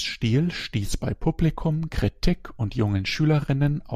Tanzstil stieß bei Publikum, Kritik und jungen Schülerinnen auf